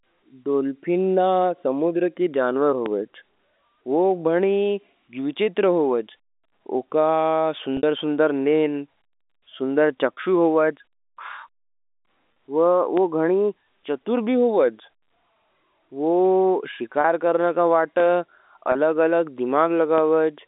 डॉलफिन ना समुद्र के जानवर होवज। वो गणी जुझेत्र होवज। उका सुन्दर सुन्दर नेन, सुन्दर चक्षु होवज। वो गणी चतूर भी होवज। वो शिकार करना का वाट अलग अलग दिमाग लगाओज।